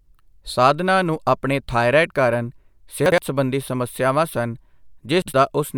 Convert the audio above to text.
ਸਾਧਨਾ ਨੂੰ ਆਪਣੇ ਥਾਇਰਾਇਡ ਕਾਰਨ ਸਿਹਤ ਸਬੰਧੀ ਸਮੱਸਿਆਵਾਂ ਸਨ, ਜਿਸ ਦਾ ਉਸ